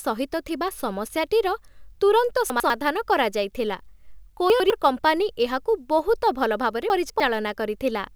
ସହିତ ଥିବା ସମସ୍ୟାଟିର ତୁରନ୍ତ ସମାଧାନ କରାଯାଇଥିଲା କୋରିଅର୍ କମ୍ପାନୀ ଏହାକୁ ବହୁତ ଭଲ ଭାବରେ ପରିଚାଳନା କରିଥିଲା।